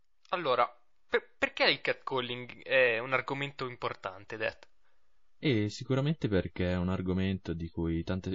Allora, per- perché il catcalling è un argomento importante, Death? E sicuramente perché è un argomento di cui tante